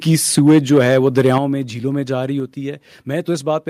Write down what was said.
کی سویج جو ہے وہ دریاؤں میں جھیلوں میں جا رہی ہوتی ہے میں تو اس بات پہ